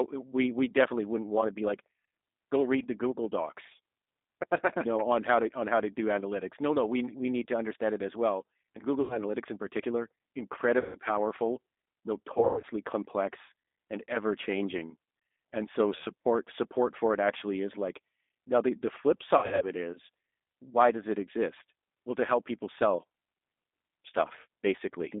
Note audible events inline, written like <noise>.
we we definitely wouldn't want to be like go read the google docs you know <laughs> on how to on how to do analytics no no we we need to understand it as well and google analytics in particular incredibly powerful notoriously complex and ever changing and so support support for it actually is like now the the flip side of it is why does it exist? Well, to help people sell stuff, basically,